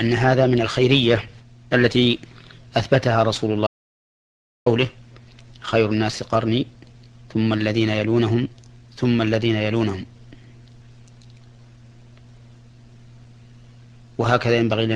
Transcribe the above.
هذا من الخيرية التي أثبتها رسول الله قوله خير الناس قرني ثم الذين يلونهم ثم الذين يلونهم وهكذا ينبغي